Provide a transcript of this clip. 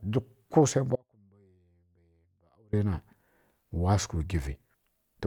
kaɓowa rǝmbwa wa wguvi